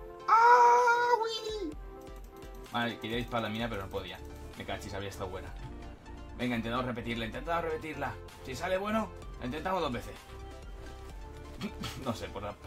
¡Ah, Willy! Vale, quería disparar la mina, pero no podía. Me cachis, había estado buena. Venga, intentamos repetirla, intentamos repetirla. Si sale bueno, intentamos dos veces. no sé, por,